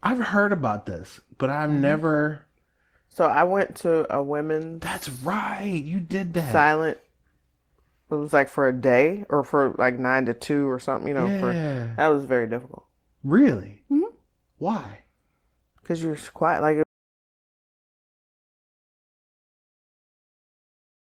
I've heard about this, but I've mm-hmm. never. So I went to a women's. That's right. You did that. Silent. It was like for a day or for like nine to two or something, you know. Yeah. For, that was very difficult. Really? Mm-hmm. Why? Because you're quiet. Like it